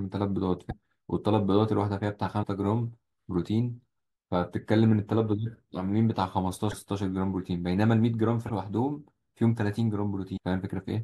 من 3 بيضات فاهم والثلاث بيضات الواحده فيها بتاع 5 6 جرام بروتين فبتتكلم ان الثلاث بيضات عاملين بتاع 15 16 جرام بروتين بينما ال 100 جرام فراخ لوحدهم فيهم 30 جرام بروتين فاهم الفكره في